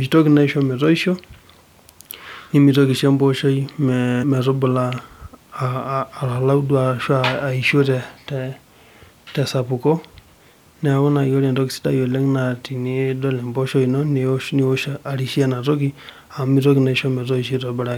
mitoki naa aisho metoisho, nimitoki aisho empooshoi metubula alalu duo ashu aa aisho te, te sapuko, neeku naji ore entoki sidai oleng naa tenidol emposhoi ino niosh arishie ena toki, amuu mitoki naa aisho metoisho aitobiraki.